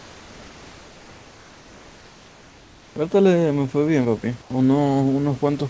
Ahorita le- me fue bien, papi. Unos, unos cuantos